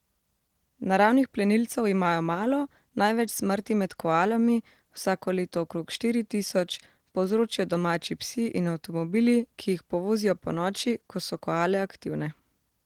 Naravnih plenilcev imajo malo, največ smrti med koalami, vsako leto okrog štiri tisoč, povzročijo domači psi in avtomobili, ki jih povozijo ponoči, ko so koale aktivne.